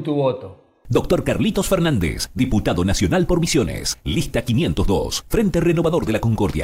tu voto. Doctor Carlitos Fernández, diputado nacional por Misiones, lista 502, Frente Renovador de la Concordia.